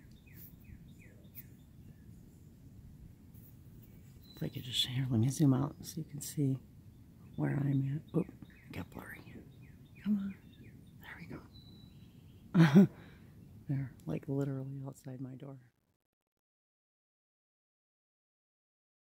If I could just here, let me zoom out so you can see where I'm at. Oh, I got blurry. Come on. There we go. literally outside my door.